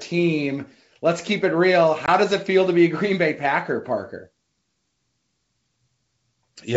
team. Let's keep it real. How does it feel to be a Green Bay Packer, Parker? yeah,